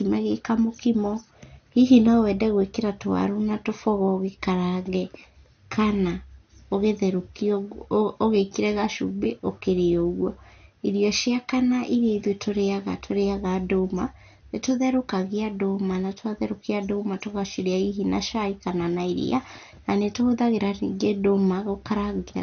gĩ kamũkimo, hihi no wende gũĩkĩra tũwaru na tũboga ũgĩkarange kana, ũgitherũkie ũguo ũgĩĩkĩre gacumbĩ, ũkĩrĩe ũguo. Irio cia kana iria itũĩ tũrĩaga, tũrĩaga ndũma. Nĩ tũtherũkagia ndũma na twatherũkia ndũma, tũgacirĩa hihi na cai kana na iria. Na nĩ tũhũthagĩra ningĩ ndũma gũkarangĩra